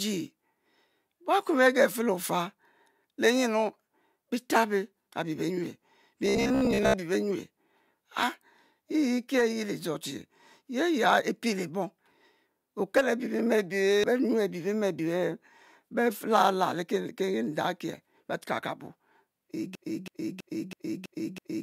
bua tuen bege’ fe le ofa, lenyenu, bi tabe abi beuyu benyenu nyenu abi benyue, ah a’ yi etie ye udzo che, ye aya epie le bong okelo abi beme, abi benyeue abi beme abie befe lu ala abeh bè-fe le kinda abie be kukubo igege,